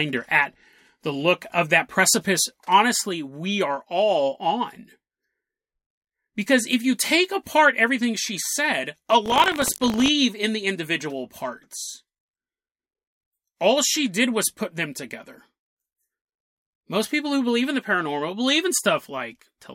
at the look of that precipice, honestly, we are all on. Because if you take apart everything she said, a lot of us believe in the individual parts. All she did was put them together. Most people who believe in the paranormal believe in stuff like